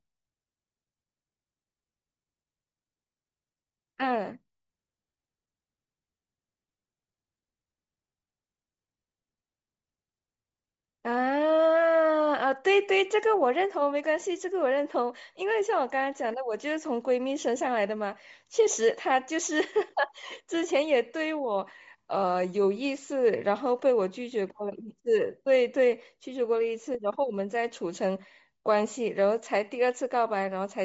嗯。啊啊，对对，这个我认同，没关系，这个我认同，因为像我刚刚讲的，我就是从闺蜜身上来的嘛，确实，她就是 之前也对我呃有意思，然后被我拒绝过了一次，对对，拒绝过了一次，然后我们再处成关系，然后才第二次告白，然后才